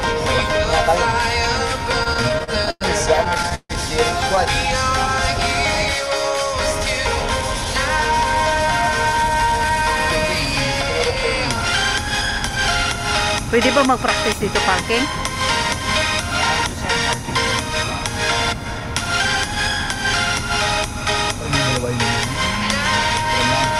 Pwede ba mag-practice dito parking?